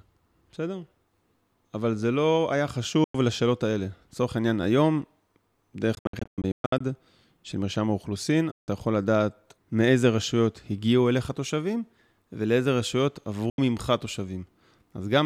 בסדר? אבל זה לא היה חשוב לשאלות האלה. לצורך העניין, היום, דרך מערכת המימד של מרשם האוכלוסין, אתה יכול לדעת מאיזה רשויות הגיעו אליך תושבים ולאיזה רשויות עברו ממך תושבים. אז גם